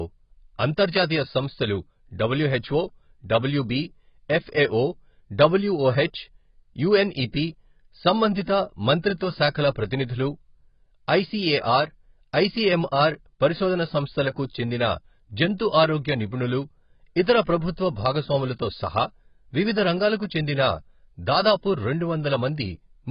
అంతర్జాతీయ సంస్థలు WHO, WB, FAO, WOH, UNEP, సంబంధిత మంత్రిత్వ శాఖల ప్రతినిధులు, ఐసిఎఆర్, ఐసిఎంఆర్ పరిశోధన సంస్థలకు చెందిన జంతు ఆరోగ్య నిపుణులు, ఇతర ప్రభుత్వ భాగస్వాములతో సహా వివిధ రంగాలకు చెందిన దాదాపు రెండు వందల మంది